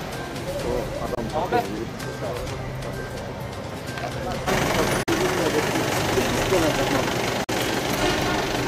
Adam Abi. Thank you.